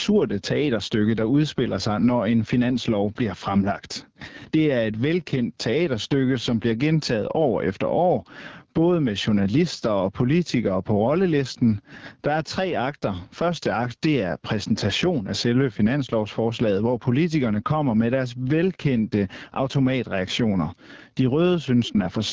absurde teaterstykke, der udspiller sig, når en finanslov bliver fremlagt. Det er et velkendt teaterstykke, som bliver gentaget år efter år, både med journalister og politikere på rollelisten. Der er tre akter. Første akt, det er præsentation af selve finanslovsforslaget, hvor politikerne kommer med deres velkendte automatreaktioner. De røde synes, den er for